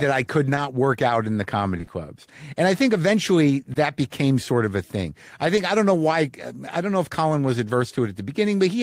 that I could not work out in the comedy clubs. And I think eventually that became sort of a thing. I think I don't know why I don't know if Colin was adverse to it at the beginning, but he